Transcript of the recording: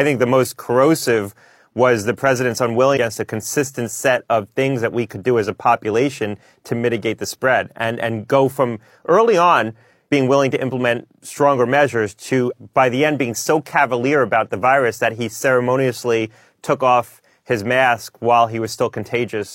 think the most corrosive was the president's unwillingness against a consistent set of things that we could do as a population to mitigate the spread and, and go from early on being willing to implement stronger measures to by the end being so cavalier about the virus that he ceremoniously took off his mask while he was still contagious